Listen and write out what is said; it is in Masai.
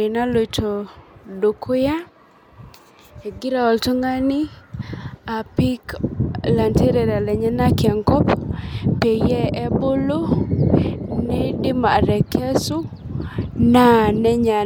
naloito dukuya, egira oltung'ani apik lanterera lenyanak enkop, peyie ebulu, nidim atekesu, naa nenya